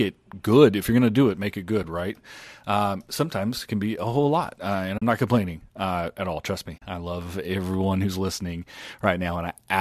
it good if you're going to do it make it good right um, sometimes can be a whole lot uh, and I'm not complaining uh, at all trust me I love everyone who's listening right now and I